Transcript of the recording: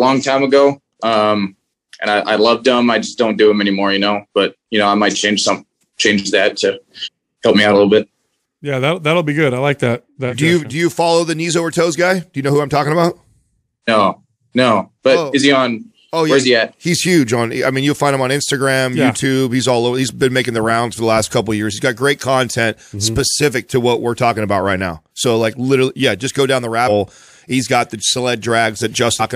long time ago, um, and I, I loved them. I just don't do them anymore, you know. But you know, I might change some change that to help me out a little bit. Yeah, that that'll be good. I like that. That suggestion. Do you do you follow the knees over toes guy? Do you know who I'm talking about? No, no. But oh. is he on? Oh, yeah. Where's he at? He's huge on. I mean, you'll find him on Instagram, yeah. YouTube. He's all over. He's been making the rounds for the last couple years. He's got great content mm -hmm. specific to what we're talking about right now. So, like, literally, yeah, just go down the rabbit hole He's got the sled drags that Justin's talking